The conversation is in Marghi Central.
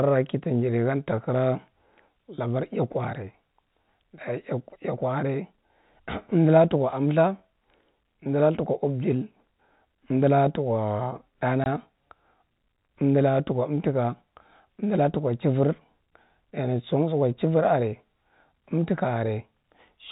kita jidah gan takara labara ikowara daye ikoware umdu laka tuko anthiah umdu laka tuko ubjil, umdu laka tuko thama umdu laka tuko umtika, umdu laka tuko chivir, thayene shan suko chivir are umtika are